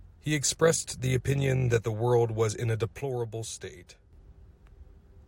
He expressed the opinion that the world was in a deplorable state.